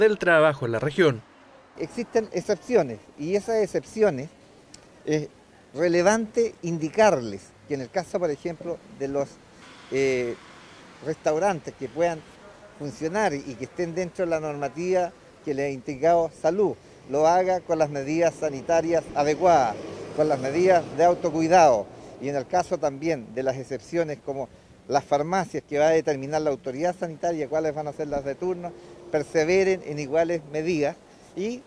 del trabajo en la región existen excepciones y esas excepciones es relevante indicarles que en el caso, por ejemplo, de los eh, restaurantes que puedan funcionar y que estén dentro de la normativa que les ha indicado salud, lo haga con las medidas sanitarias adecuadas, con las medidas de autocuidado y en el caso también de las excepciones como las farmacias que va a determinar la autoridad sanitaria cuáles van a ser las de turno, perseveren en iguales medidas y